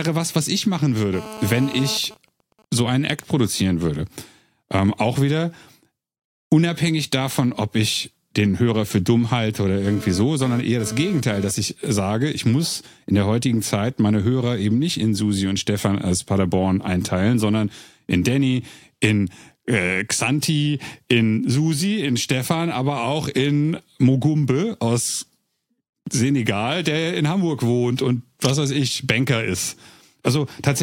wäre was, was ich machen würde, wenn ich so einen Act produzieren würde. Ähm, auch wieder unabhängig davon, ob ich den Hörer für dumm halte oder irgendwie so, sondern eher das Gegenteil, dass ich sage, ich muss in der heutigen Zeit meine Hörer eben nicht in Susi und Stefan als Paderborn einteilen, sondern in Danny, in äh, Xanti, in Susi, in Stefan, aber auch in Mogumbe aus Senegal, der in Hamburg wohnt und was weiß ich, Banker ist. Also